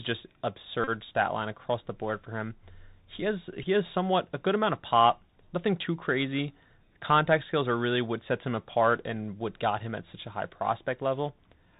just absurd stat line across the board for him. He has he has somewhat a good amount of pop, nothing too crazy. Contact skills are really what sets him apart and what got him at such a high prospect level